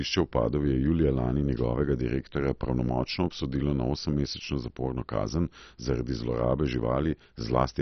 sodišče v Padovi je julija lani njegovega direktorja pravnomočno obsodilo na osemmesečno zaporno kazen zaradi zlorabe živali, zlasti